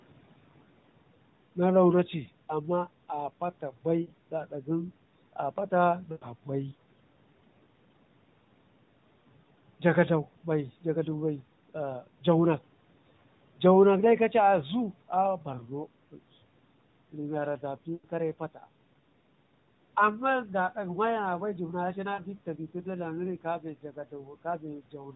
nalaunaci amma pata bai gaada gən apata nabai jagadlau bai jau nak jaunak nekaci azoo a barno remiwara dapikarepata, amman gadak manabai jibnaci abi bikta benen kabe jaunak